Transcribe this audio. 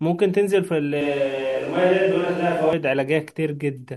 ممكن تنزل في ال- المية ديت بيقولك لها فوائد علاجية كتير جدا